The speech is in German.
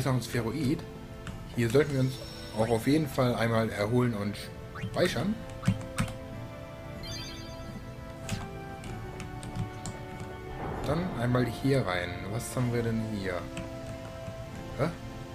ist noch ein Spheroid. Hier sollten wir uns auch auf jeden Fall einmal erholen und speichern. Dann einmal hier rein. Was haben wir denn hier? Hä?